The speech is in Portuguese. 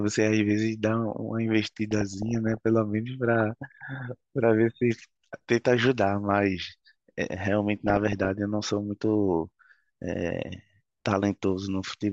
Você às vezes dá uma investidazinha, né? Pelo menos para para ver se tenta ajudar, mas é, realmente, na verdade, eu não sou muito é, talentoso no futebol.